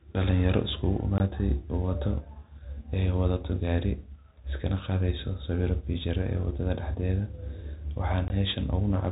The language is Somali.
Dalinyara isku imaate wadato gaari iskana qaadeyso sawiraan wadada dexdeeda, waxaana meeshan oogu